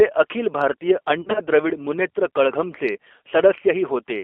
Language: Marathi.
ते अखिल भारतीय अण्णा द्रविड मुनेत्र कळघमचे सदस्यही होते.